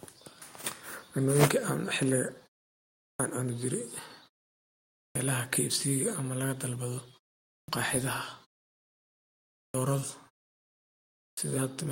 arkoo melaha kfciga ama maqaxiyadha laga dalbado doraada. Maqaaxiyo badan